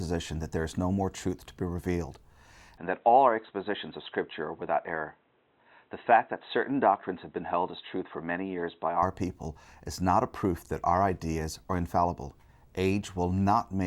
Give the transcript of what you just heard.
position that there is no more truth to be revealed, and that all our expositions of Scripture are without error. The fact that certain doctrines have been held as truth for many years by our people is not a proof that our ideas are infallible. Age will not